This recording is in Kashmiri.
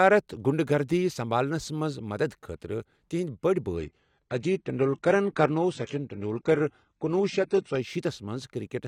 شرارت، غنٛڈٕ گردی سنٛبھالنس منٛز مددٕ خٲطرٕ، تِہٕنٛدۍ بٔڑۍ بٲے اجیت ٹنڈولکرن کرنوو سچن ٹنڈولکر کُنوُہ شیٚتھ تہٕ ژُشیٖتھس منٛز کرکٹس